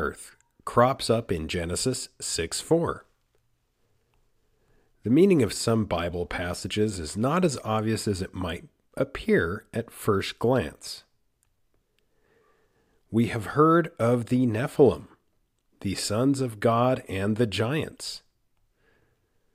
earth crops up in Genesis 6 4. The meaning of some Bible passages is not as obvious as it might appear at first glance. We have heard of the Nephilim, the sons of God and the giants.